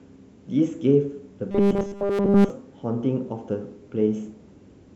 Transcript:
this gave the basis for rumours haunting of the place